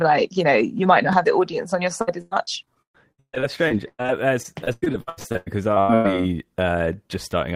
like, you know, you might not have the audience on your side as much. Yeah, that's strange. Uh, that's that's good advice though, because I'm only uh, just starting